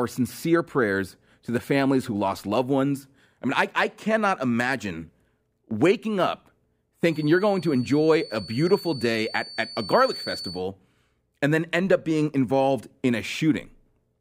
sincere prayers to the families who lost loved ones. I mean, I, I cannot imagine waking up thinking you're going to enjoy a beautiful day at, at a garlic festival and then end up being involved in a shooting.